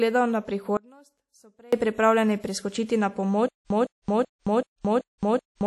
gledajo na prihodnost, pripravljeni priskočiti na pomoč